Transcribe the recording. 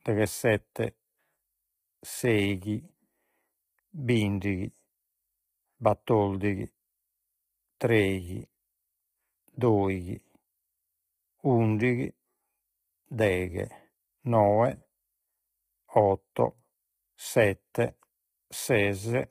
deghesette seighi bindighi battordighi treighi doighi undighi deghe noe otto sette ses